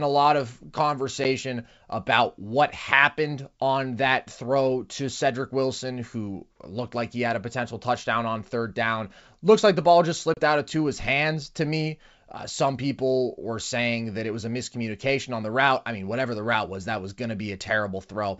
a lot of conversation about what happened on that throw to Cedrick Wilson, who looked like he had a potential touchdown on third down. Looks like the ball just slipped out of Tua's hands to me. Uh, some people were saying that it was a miscommunication on the route. I mean, whatever the route was, that was going to be a terrible throw.